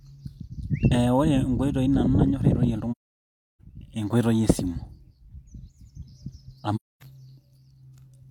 Eeeh ore inkoitoi nanu nanyor airorie iltung'anak enkoitoi e simu amu